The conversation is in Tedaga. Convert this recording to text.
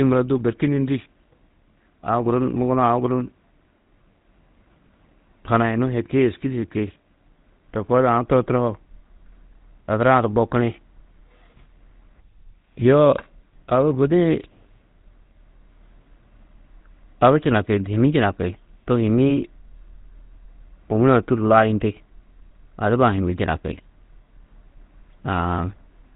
muro du bêrkindindi, aũ guru ni muguno, aũ guru ni hanayunú hiki, êski di hiki. To koo di aũ turo, turo ho agura-ã du bokini. Yo agu gudi-ĩ, abi činaki, hîmmi činaki, to hîmmi-ĩ ômure-ã tûrru layindi. Adiba-ã hîmmi činaki, aã